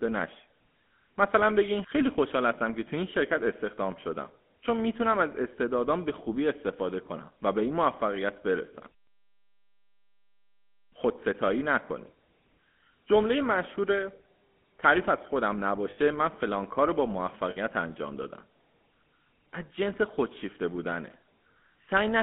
نشیم مثلا بگین خیلی خوشحال هستم که تو این شرکت استخدام شدم چون میتونم از استعدادام به خوبی استفاده کنم و به این موفقیت برسم خودستایی نکنیم جمله مشهور تعریف از خودم نباشه من فلان کار رو با موفقیت انجام دادم از جنس خودشیفته بودنه سعی